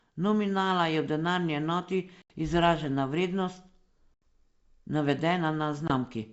Nominala je v denarni enoti izražena vrednost, navedena na znamki.